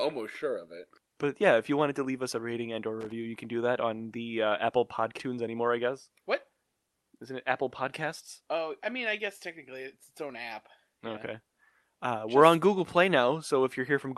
almost sure of it but yeah, if you wanted to leave us a rating and or review, you can do that on the uh, Apple Podcasts iTunes anymore, I guess. What? Isn't it Apple Podcasts? Oh, I mean, I guess technically it's its own app. Yeah. Okay. Uh, Just... We're on Google Play now, so if you're here from